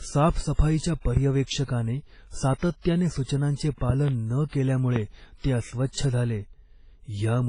साफसफाईच्या पर्यवेक्षकाने सातत्याने सूचनांचे पालन न केल्यामुळे ते अस्वच्छ झाले, यामुळे